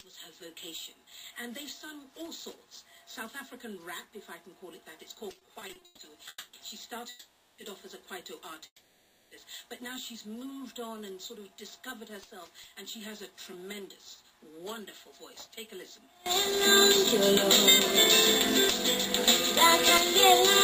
was her vocation. And they've sung all sorts. South African rap, if I can call it that, it's called Kwaito. She started off as a Kwaito artist, but now she's moved on and sort of discovered herself, and she has a tremendous wonderful voice. Take a listen.